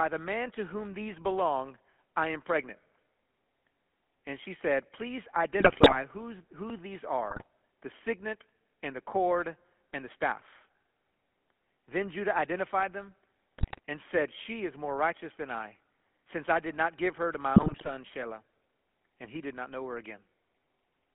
the man to whom these belong, I am pregnant. And she said, Please identify who's, who these are the signet and the cord and the staff. Then Judah identified them and said, She is more righteous than I, since I did not give her to my own son Shelah, and he did not know her again.